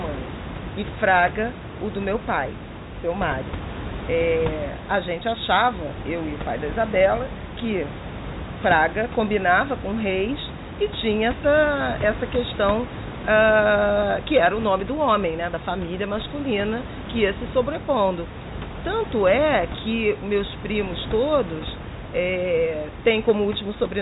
mãe e Fraga o do meu pai, seu Mário. É, a gente achava, eu e o pai da Isabela, que Fraga combinava com Reis e tinha essa, essa questão uh, que era o nome do homem, né, da família masculina, que ia se sobrepondo. Tanto é que meus primos todos é, têm como último